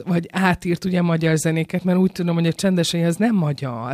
vagy átírt ugye magyar zenéket, mert úgy tudom, hogy a Csendesély az nem magyar.